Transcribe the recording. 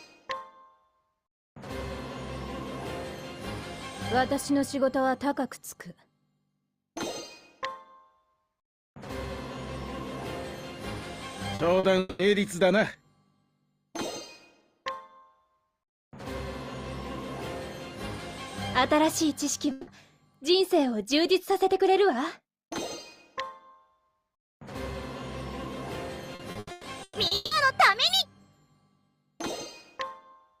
私の仕事は高くつく商談成立だな新しい知識人生を充実させてくれるわみんなのために